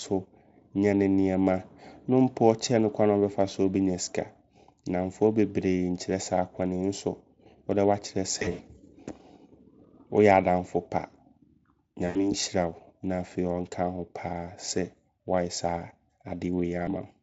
so nyɛ ne nneɛma. Ne mpo ɔkyerɛ ne kwane a ɔbɛfa so anya sika. Nnamfoɔ bebree nkyerɛ saa kwane yi nso wodɛ wakyerɛ sɛ woyɛ adamfo pa. Nyame nhyira na afei ɔnka wo ho paa sɛ wayɛ saa ade wei amam.